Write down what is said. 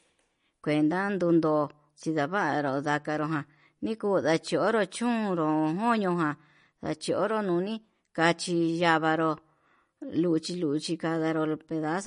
kuenda ndundo, chindavaro ndakaro ján ni kuu ndachonro chón chonro moño ján ndachionro nuni kachi yavanró luchi luchi kavanró pedazo